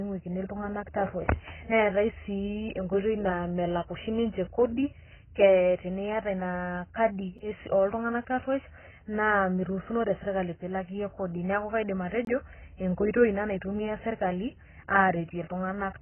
oing'uikini iltung'anak tarruoish neetai sii enkoitoi naa melak oshi ninche kodi ee teniata ina kadi oltung'anak tarruoish naa miruusuno tesirkali piilak iyie kodi neeku kaidim atejo enkoitoi ina naitayuo sirkali aaretie iltung'anak